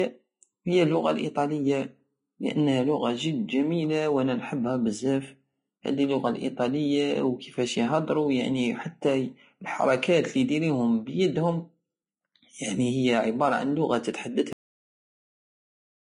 هي الايطالية لانها لغة جد جميلة وانا نحبها بزاف عندي اللغة الايطالية وكيفاش يهدرو يعني حتى- حتى حركات الس يديروهم بيدهم يعني هي عبارة عن لغة تتحدتها ديالك